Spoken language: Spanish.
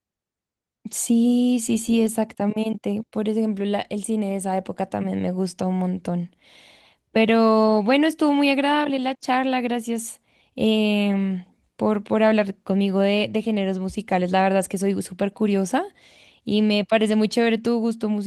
Sí, sí, sí, exactamente. Por ejemplo, la- el cine de esa época también me gustó un montón. Pero bueno, estuvo muy agradable la charla. Gracias em, por, por hablar conmigo de, de géneros musicales. La verdad es que soy súper curiosa y me parece muy chévere tu gusto